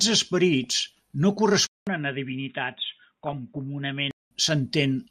esperits no corresponen a divinitats, com comunament s'entén